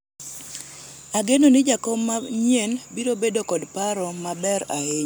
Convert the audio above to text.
ageno ni jakom manyien biro bedo kod paro maber ahinya